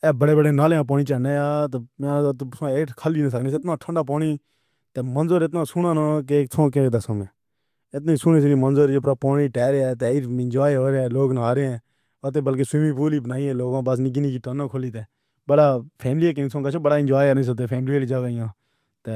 توں وڈے وڈے نالے پاݨی جانے جاندے۔ کھلی اِتنا ٹھنڈا پاݨی تاں منظور ہوندا کہ دم اِتنی سُنی سُنی منظر۔ پر پاݨی ٹہل رہے سن۔ انجوائے کر رہے لوک۔ نارے آندے بلکہ سوئمنگ پول بنائے لوکاں۔ بس نِکی نِکی ٹن کھولی توں وڈا فیملی وڈا انجوائے کرن دی جگہ ایتھے۔